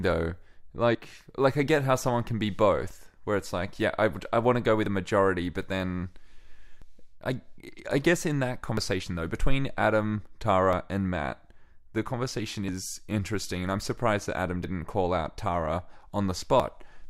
though like like I get how someone can be both, where it's like, yeah, I would, I want to go with the majority, but then I I guess in that conversation though, between Adam, Tara, and Matt, the conversation is interesting, and I'm surprised that Adam didn't call out Tara on the spot